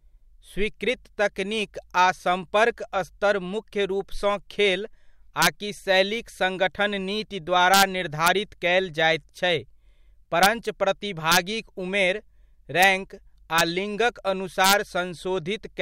स्वीकृत तकनीक आ सम्पर्क स्तर मुख्य रूपसँ खेल आकि शैलीक संगठन नीति द्वारा निर्धारित कयल जायत छै, परञ्च प्रतिभागीक उमेर, रैङ्क आ लिङ्गक अनुसार संशोधित